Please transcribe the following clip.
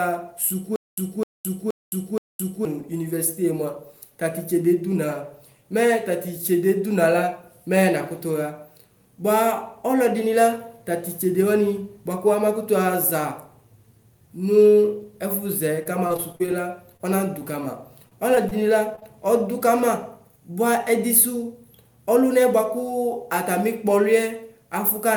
sukue nu universite mua tstʋ itsede duna mɛ tatʋ itsede duna la mɛ nakutuxa bua ɔluɛdini la tatʋ itsede wani buaku amakuxaza nu ɛfuzɛ kamaxa sukue la ɔnadu kama ɔladini la ɔdu kama bua ɛdisu ɔlunɛ buaku atamɩ kpɔlɩɛ afu